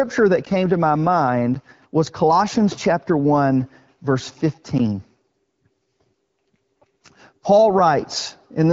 scripture that came to my mind was Colossians chapter 1 verse 15. Paul writes in